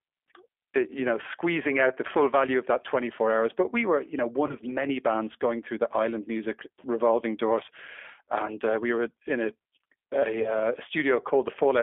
eh, you know squeezing out the full value of that 24 hours but we were you know one of many bands going through the Island music revolving doors and uh, we were in a, a, uh, studio called the fallout